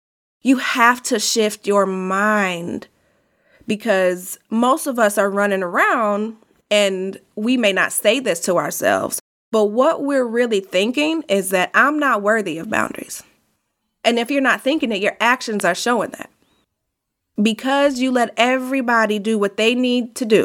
you have to shift your mind because most of us are running around and we may not say this to ourselves, but what we're really thinking is that I'm not worthy of boundaries. And if you're not thinking it, your actions are showing that. Because you let everybody do what they need to do,